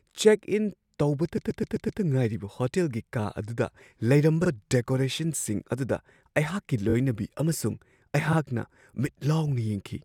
Check in ꯇꯧꯕꯇ ꯉꯥꯏꯔꯤꯕ ꯍꯣꯇꯦꯜꯒꯤ ꯀꯥ ꯑꯗꯨꯗ ꯂꯩꯔꯝꯕ ꯗꯦꯀꯣꯔꯦꯁꯟꯁꯤꯡ ꯑꯗꯨꯗ ꯑꯩꯍꯥꯛꯀꯤ ꯂꯣꯏꯅꯕꯤ ꯑꯃꯁꯨꯡ ꯑꯩꯍꯥꯛꯅ ꯃꯤꯠ ꯂꯥꯎꯅ ꯌꯦꯡꯈꯤ꯫